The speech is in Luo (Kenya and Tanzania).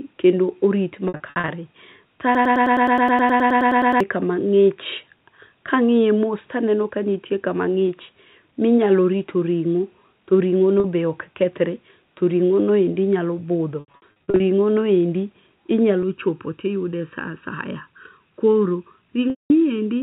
kendo orit makare. Kaneno kama ng'inch. Kang'iye mos to aneno kama ng'iny minyalo rito ring'o. To ring'o no be ok kethre. To ring'o noendi nyalo budho. To ring'o no endi inyalo chopo tiyudo sa asaya. Koro ring'o niendi